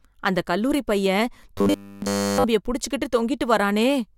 அந்த கல்லூரிப் பையன், துணிச்சலா ஜன்னல் கம்பிய புடிச்சுகிட்டு தொங்கிட்டு வரானே...